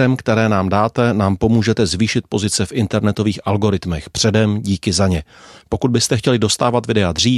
které nám dáte, nám pomůžete zvýšit pozice v internetových algoritmech. Předem díky za ně. Pokud byste chtěli dostávat videa dřív,